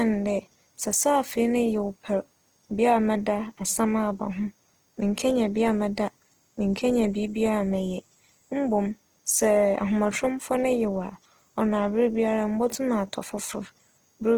osiandɛ, sɛ saafee no yew pɛr bea mebɛda asɛm aba ho. Mennkenya bea mebɛda, mennkenya biribiara mebɛyɛ mbom sɛ ahomatromfo no yew a, aber biara mobotum atͻ fofor, ber